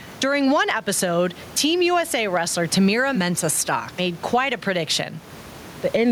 During one episode, Team USA wrestler Tamyra Mensah-Stock made quite a prediction. The end